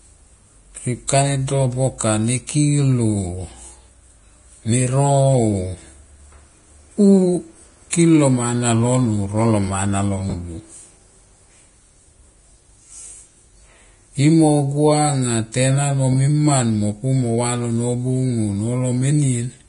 Ripka ne to boka ne kil o, ne ro kil lo mana lon o' no lo mana lon buop imo guanga tenan mo miman mo pu ma valo nobung me nien o nolo menien